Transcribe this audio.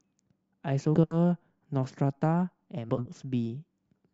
Isocal Neostrata and Burt's Bee